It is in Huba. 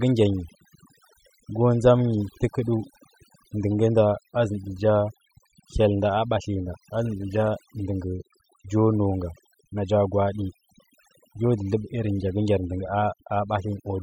Gyakəgya nyi go dzam nyi təkədəu ndə ngənga a zəntə hyel nga a bathliyi nda a zəntə cha ngə chi ndu ngu na cha gwa, ati cho lələba irin gyakəgyer nde nda a bathli nyi ku